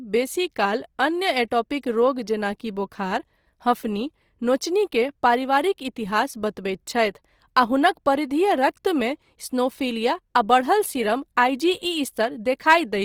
बेसीकाल अन्य एटोपिक रोग जेनाकि बोखार, हँफनी, नोचनीक पारिवारिक इतिहास बतबैत छथि, आ हुनक परिधीय रक्तमे इसिनोफिलिया आ बढ़ल सीरम आइजीई स्तर देखाइ